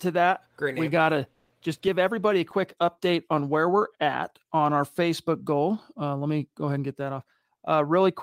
to that, we got to just give everybody a quick update on where we're at on our Facebook goal. Uh, let me go ahead and get that off. Uh, really